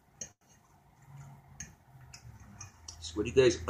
So what are you guys